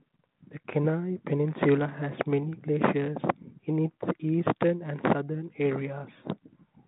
The Kenai Peninsula has many glaciers in its eastern and southern areas.